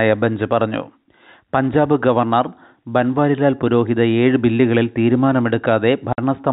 bench പറഞ്ഞു Punjab governor Banwarilal പുരോഹിത ഏഴ് ബില്ലുകളിൽ തീരുമാനമെടുക്കാതെ ഭരണസ്തംഭനം